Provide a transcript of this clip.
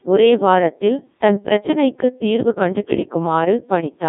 ஒரே வாரத்தில் தன் பிரச்சனைக்குத் தீர்வு கண்டு பிடிக்குமாறு பணித்தான்.